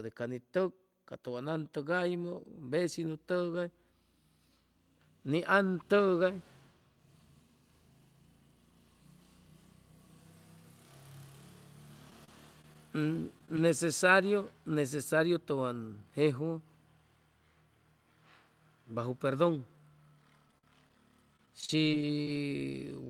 de ca ni tʉk ca tʉwan an tʉgaymʉ veshinu tʉgay ni an tʉgay necesariu, necesariu tʉwan jejwʉ baju perdon shi